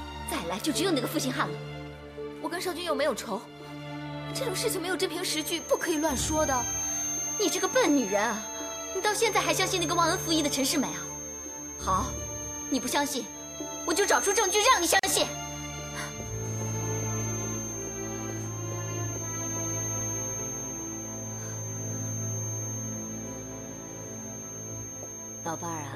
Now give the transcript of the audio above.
再来就只有那个负心汉了。我跟少君又没有仇。这种事情没有真凭实据，不可以乱说的。你这个笨女人，你到现在还相信那个忘恩负义的陈世美啊？好，你不相信，我就找出证据让你相信。老伴儿啊，